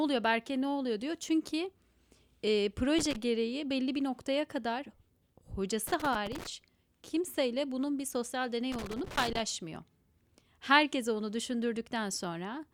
oluyor Berke ne oluyor diyor. Çünkü e, proje gereği belli bir noktaya kadar hocası hariç kimseyle bunun bir sosyal deney olduğunu paylaşmıyor. Herkese onu düşündürdükten sonra